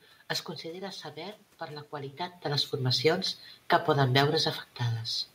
es considera sever per la qualitat de les formacions que poden veure's afectades.